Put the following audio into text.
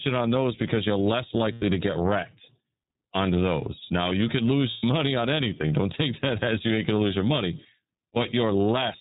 on those because you're less likely to get wrecked onto those. Now, you could lose money on anything. Don't take that as you ain't going to lose your money, but you're less